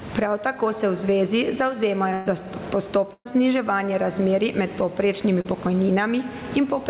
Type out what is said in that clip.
Prav tako se v zvezi zavzemajo za postopno zniževanje razmerij med povprečnimi pokojninami in